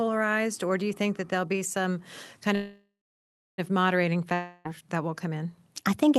polarized, or do you think that there'll be some kind of moderating factor that will come in? I think